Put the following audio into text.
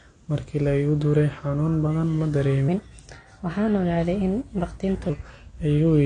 Markii la igu duray, xanuun badan ma dareemin. Waxaan ogaaday in baqdintu ay iga